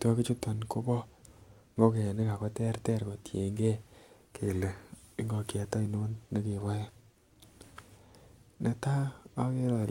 omitwokik chuton Kobo ingokenik ako terter kotiyengee kele ingokiet oinon nekeboe. Netai okere